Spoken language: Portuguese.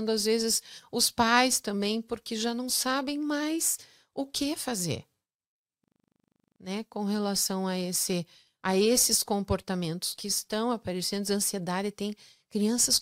às vezes os pais também, porque já não sabem mais o que fazer, né, com relação a esse a esses comportamentos que estão aparecendo, ansiedade tem crianças